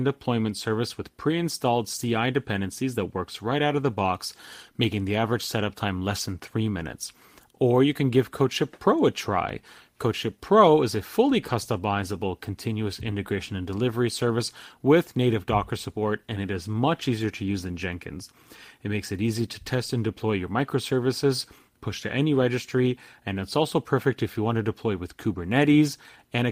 deployment service with pre installed CI dependencies that works right out of the box, making the average setup time less than three minutes. Or you can give CodeShip Pro a try. CodeShip Pro is a fully customizable continuous integration and delivery service with native Docker support, and it is much easier to use than Jenkins. It makes it easy to test and deploy your microservices push to any registry, and it's also perfect if you want to deploy with Kubernetes, and it